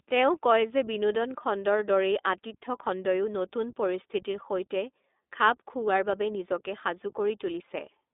তেওঁ কয় যে বিনোদন খণ্ডৰ দৰেই আতিথ্য খণ্ডয়ো নতুন পৰিস্থিতিৰ সৈতে খাপ খুউৱাৰ বাবে নিজকে সাজু কৰি তুলিছে।